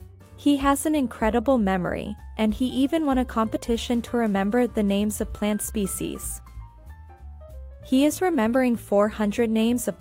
He has an incredible memory, and he even won a competition to remember the names of plant species. He is remembering 400 names of